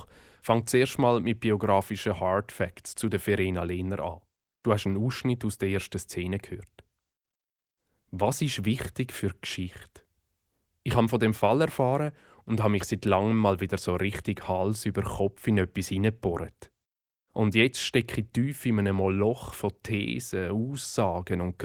fängt zuerst mal mit biografischen Hard Facts zu der Verena Lehner an. Du hast einen Ausschnitt aus der ersten Szene gehört. Was ist wichtig für Geschichte? Ich habe von dem Fall erfahren und habe mich seit langem mal wieder so richtig Hals über Kopf in etwas hineingebohrt. Und jetzt stecke ich tief in einem Moloch von Thesen, Aussagen und